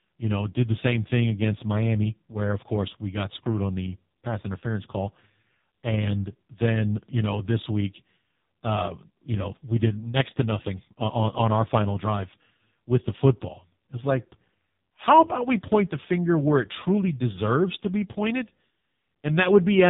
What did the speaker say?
You know, did the same thing against Miami, where of course we got screwed on the pass interference call, and then you know this week. Uh, you know, we did next to nothing uh, on, on our final drive with the football. It's like, how about we point the finger where it truly deserves to be pointed? And that would be